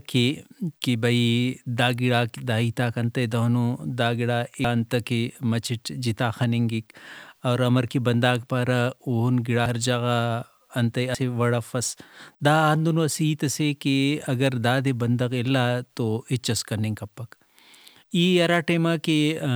کے کہ بھئی دا گڑاک دا ہیتاک انتئے دہنو دا گڑا ایڑا انتکہ مچٹ جتا خننگک اور امر کہ بندغاک پارہ اوہن گڑاک ہر جاگہ غا انتئے اسہ وڑ افس۔ دا ہندنو اسہ ہیت سے کہ اگر دادے بندغ اِلا تو ہچس کننگ کپک۔ ای ہرا ٹائماکہ